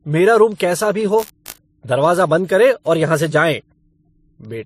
मेरा रूम कैसा भी हो? दरवाज़ा बंद करें और यहां से जाएँ। बेटा